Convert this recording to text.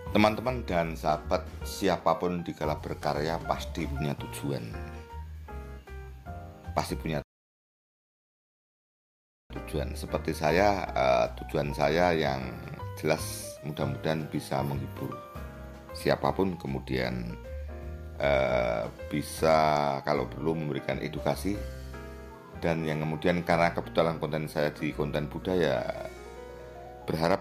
Teman-teman dan sahabat, siapapun di kala berkarya pasti punya tujuan. Pasti punya tujuan. Seperti saya, eh, tujuan saya yang jelas mudah-mudahan bisa menghibur siapapun kemudian eh, bisa kalau perlu memberikan edukasi dan yang kemudian karena kebetulan konten saya di konten budaya berharap